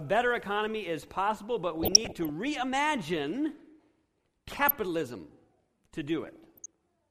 better economy is possible, but we need to reimagine capitalism to do it.